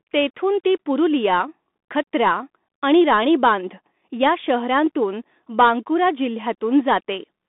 तेथून ती पुरुलिया, खत्रा आणि राणीबांध या शहरांतून बांकुरा जिल्ह्यातून जाते.